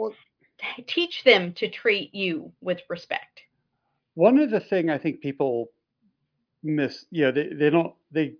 well, teach them to treat you with respect one of the thing i think people miss you know they, they don't they